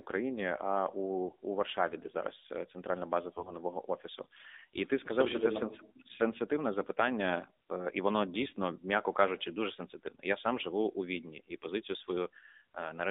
Україні, а у у Варшаві, де зараз е, центральна база твого нового офісу? І ти сказав, це що це сенс, сенситивне запитання, і воно дійсно, м'яко кажучи, дуже сенситивне. Я сам живу у Відні і позицію свою е,